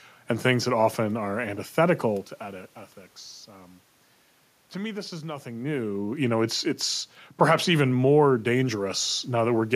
and things that often are antithetical to ethics. Um, to me this is nothing new you know it's it's perhaps even more dangerous now that we're